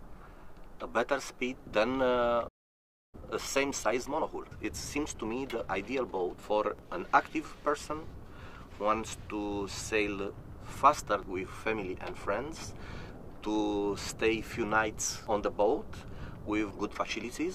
a better speed than uh, a same size monohull. It seems to me the ideal boat for an active person who wants to sail faster with family and friends, to stay few nights on the boat with good facilities.